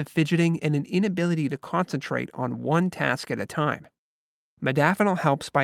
fidgeting and an inability to concentrate on one task at a time. Modafinil helps by